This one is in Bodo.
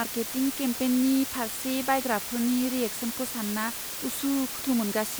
मार्केटिं केम्पेननि फारसे बायग्राफोरनि रियेकसनखौ सान्ना उसुखुथु मोनगासिनो।